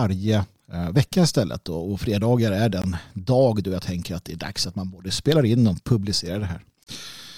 varje eh, vecka istället och fredagar är den dag då jag tänker att det är dags att man både spelar in och publicerar det här.